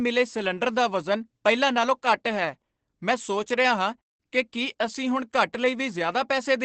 ਮਿਲੇ ਸਿਲੰਡਰ ਦਾ ਵਜ਼ਨ ਪਹਿਲਾਂ ਨਾਲੋਂ ਘੱਟ ਹੈ। ਮੈਂ ਸੋਚ ਰਿਹਾ ਹਾਂ ਕਿ ਕੀ ਅਸੀਂ ਹੁਣ ਘੱਟ ਲਈ ਵੀ ਜ਼ਿਆਦਾ ਪੈਸੇ ਦੇ